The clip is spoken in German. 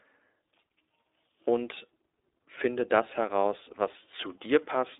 und finde das heraus, was zu dir passt.